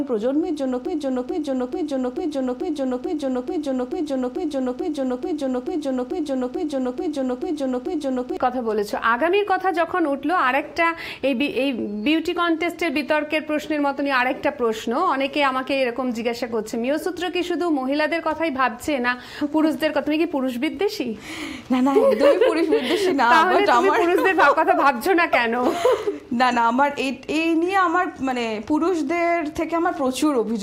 প্রজন্মের জন্য কথা বলেছো আগামীর কথা যখন উঠলো আরেকটা এই এই বিউটি কন্টেস্টের বিতর্কের প্রশ্নের মতনই আরেকটা প্রশ্ন অনেকে আমাকে এরকম জিজ্ঞাসা করছে মিয়সূত্র কি শুধু মহিলাদের কথাই ভাবছে না পুরুষদের কথা কি পুরুষ বিদ্বেষী না না একদমই পুরুষ বিদ্বেষী না বাট আমার পুরুষদের কথা ভাবছো না কেন না না আমার এই নিয়ে আমার মানে পুরুষদের থেকে আমার প্রচুর অভিযোগ